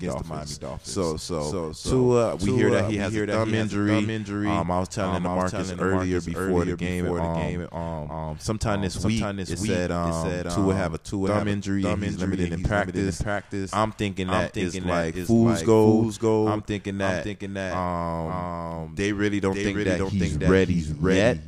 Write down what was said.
against the Miami Dolphins. So, so Tua, we hear that he has a thumb injury. Um, I was telling the Marcus earlier before the game. Um, um, sometime this week, it said um, Tua have a thumb injury and he's limited in practice. I'm thinking that is like fool's gold. I'm thinking that um, they really don't think that he's ready